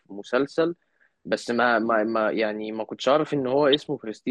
مسلسل بس ما ما ما يعني ما كنتش اعرف ان هو اسمه برستيج